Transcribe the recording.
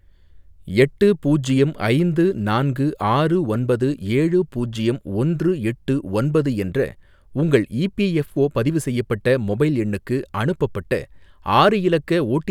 எட்டு பூஜ்யம் ஐந்து நான்கு ஆறு ஒன்பது ஏழு பூஜ்யம் ஒன்று எட்டு ஒன்பது என்ற உங்கள் இபிஎஃப்ஓ பதிவு செய்யப்பட்ட மொபைல் எண்ணுக்கு அனுப்பப்பட்ட ஆறு இலக்க